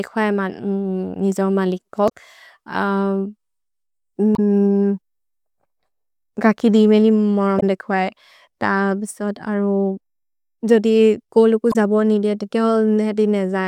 देखए मन् निजोर् मलिकोग्। अरो, गकिउ दिमे लि मोरम् देखए। तब्, सोत्, अरो, जोदि कोलु कु जबो निदिअ, जितिअ हेति नेजए।